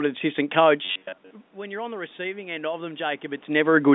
assistant coach, uh, when you're on the receiving end of them, Jacob, it's never a good